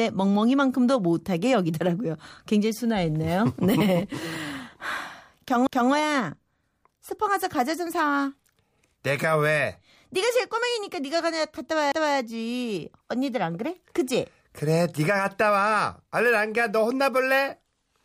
멍멍이만큼도 못하게 여기더라고요. 굉장히 순화했네요. 네. 경호야 스파 가서 과자 좀 사와 내가 왜 네가 제일 꼬맹이니까 네가 가냐 갔다 와야지 언니들 안 그래? 그지? 그래 네가 갔다 와 얼른 안가너 혼나볼래?